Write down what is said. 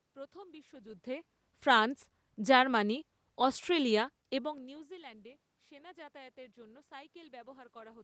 প্রথম বিশ্বযুদ্ধে France, Germany, Australia এবং নিউজিল্যাণ্ডে সেনা যাতায়াতের জন্য সাইকেল ব্যবহার করা